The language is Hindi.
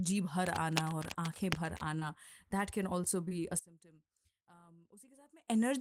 जी भर आना और आंखें भर आना that can also be a symptom उसी के साथ में एनर्जी